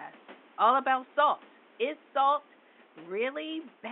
all about salt. Is salt really bad